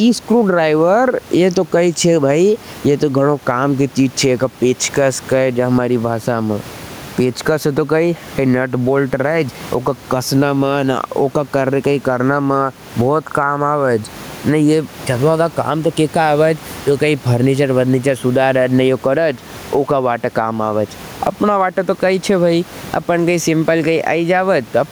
Screw driver यह तो कई छे हे भाई घणो काम की चीज छे। पेचकस हमारी भासा में। पेचकस का नट बोल्ट कसने मा, ओ का करने मा बहुत काम आवाच। यो कही फर्नीचर वार्निचर को सुधारत, ओ के काम आवत। अपने वाट तो कई छे भई, अपन सिंपल ते आयी जावा।